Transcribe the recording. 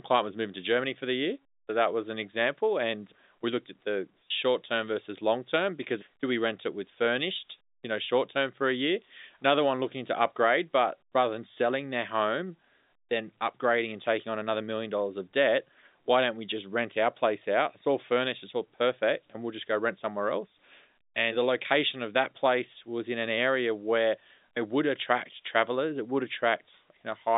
client was moving to Germany for the year. So that was an example. And we looked at the short term versus long term because do we rent it with furnished, you know, short term for a year? Another one looking to upgrade, but rather than selling their home, then upgrading and taking on another million dollars of debt, why don't we just rent our place out? It's all furnished, it's all perfect, and we'll just go rent somewhere else. And the location of that place was in an area where it would attract travelers, it would attract you know high